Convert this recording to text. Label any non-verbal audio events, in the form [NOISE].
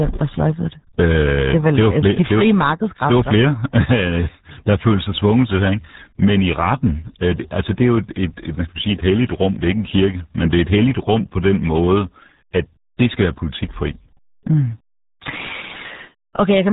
der sløjfede det? Øh, det, var, det var flere, de frie det var, markedskræfter. Det var flere, [LAUGHS] der følte sig svunget til det her. Ikke? Men i retten, øh, altså det er jo et, et, et, man skal sige, et helligt rum, det er ikke en kirke, men det er et helligt rum på den måde, at det skal være politikfri. Mm. Okay, jeg kan